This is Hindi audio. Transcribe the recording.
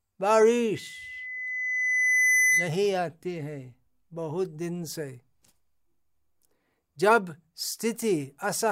बारिश नहीं आती है बहुत दिन से जब स्थिति